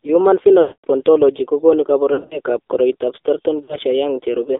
Human Phenotype Ontology kokonu kabarunoikab koriotoab Stratton Garcia Young cherube.